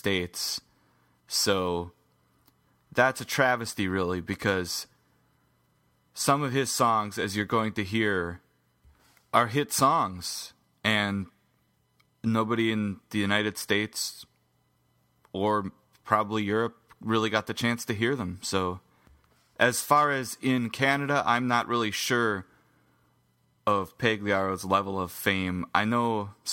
States. So that's a travesty, really, because some of his songs, as you're going to hear, are hit songs. And nobody in the United States or probably Europe really got the chance to hear them. So, as far as in Canada, I'm not really sure of Pagliaro's level of fame. I know